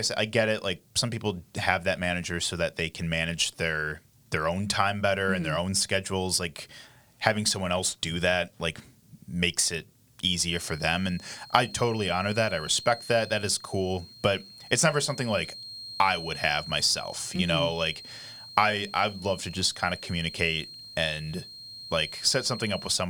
said, I get it. Like some people have that manager so that they can manage their their own time better mm-hmm. and their mm-hmm. own schedules. Like having someone else do that, like makes it easier for them. And I totally honor that. I respect that. That is cool. But it's never something like I would have myself. You mm-hmm. know, like I I would love to just kind of communicate and like set something up with